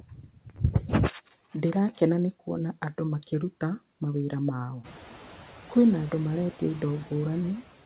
Ndĩrakena nĩ kuona andũ makĩruta mawĩra mao. Kwĩna andũ marendia indo ngũrani,